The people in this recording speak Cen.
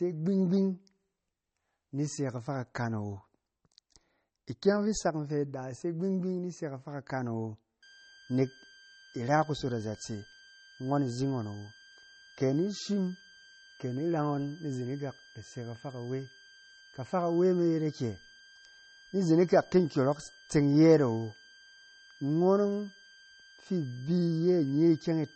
gbing going ni ise kafakan awo. ikyɛng fi isak in di fɛ da ise gbing-gbing ni se kafa kakan awo ne kina kusot azatse ngɔn izi ngnɔn awo. Ke ni shim ke ni naghaɔn ni izen ikak ida se kafa kawe, kafa kawe. Kafa kawe me yet akyɛ? Ni izen ikak ki nkyɔrk tseng vɛɛt awo ngbɔn yɔng fi ibi iyɛ inye ikyɛng